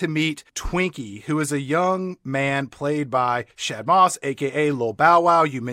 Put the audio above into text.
to meet Twinkie, who is a young man played by Shad Moss, aka Lil Bow Wow. You